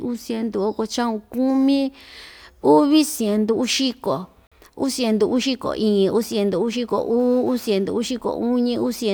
uus siendu oko cha'un kumi, uvi siendu uxiko, uu siendu uxiko iin, uu siendu uxiko uu, uu siendu uxiko uñi, uu siendu